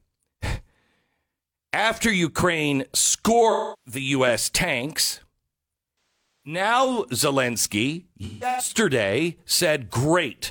after Ukraine scored U.S. tanks, now Zelensky yesterday said, Great,